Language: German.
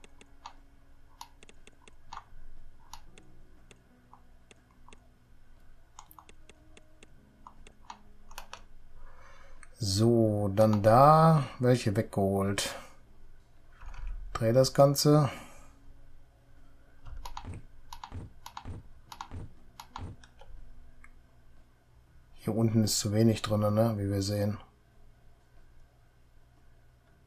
dann da welche weggeholt. Dreh das Ganze. Hier unten ist zu wenig drin, ne? wie wir sehen.